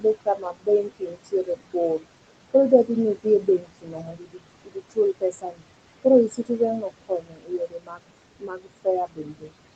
ka kama bengi ntiere bor koro idwa dhi idhi e bengi no mondo idhi chul pesani . Koro e-citizen okonyo eyore mag fare bende